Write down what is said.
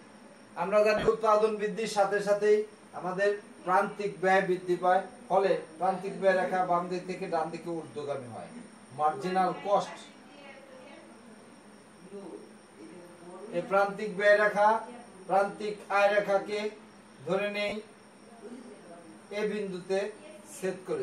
আমরা জানি উৎপাদন বৃদ্ধির সাথে সাথেই আমাদের প্রান্তিক ব্যয় বৃদ্ধি পায় ফলে প্রান্তিক ব্যয় রেখা বাম দিক থেকে ডান দিকে ঊর্ধ্বগামী হয় মার্জিনাল কস্ট এই প্রান্তিক ব্যয় রেখা প্রান্তিক আয় রেখাকে ধরে নেই এ বিন্দুতে ছেদ